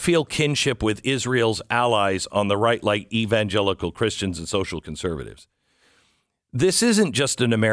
feel kinship with Israel's allies on the right, like evangelical Christians and social conservatives. This isn't just an